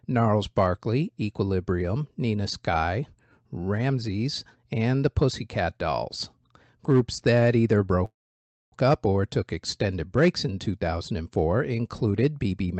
Gnarls Barkley, Equilibrium, Nina Sky, Ramses, and the Pussycat Dolls. Groups that either broke up or took extended breaks in 2004 included BBMak,